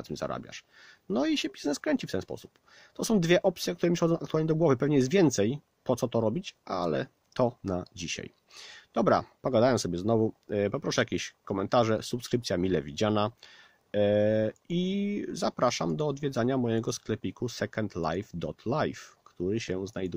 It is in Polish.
tym zarabiasz. No i się biznes kręci w ten sposób. To są dwie opcje, które mi przychodzą aktualnie do głowy. Pewnie jest więcej, po co to robić, ale to na dzisiaj. Dobra, pogadałem sobie znowu. E, poproszę jakieś komentarze, subskrypcja mile widziana e, i zapraszam do odwiedzania mojego sklepiku secondlife.life, który się znajduje,